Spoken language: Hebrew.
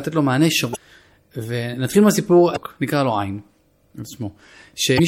לתת לו מענה שורשי ונתחיל מהסיפור מתוק, נקרא לו עין, על שמו.